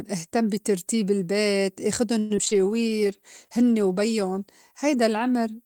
إهتم بي ترتيب البيت، آخدن مشاوير هنّي وبيُّن، هيدا العمر